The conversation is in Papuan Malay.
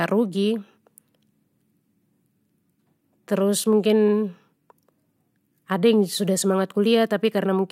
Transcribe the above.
rugi. Terus mungkin, ada yang sudah semangat kuliah tapi karna